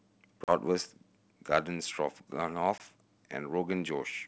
Bratwurst Garden and Rogan Josh